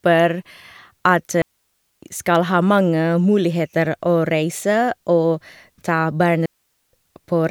håper at skal ha mange muligheter å reise og ta barnet på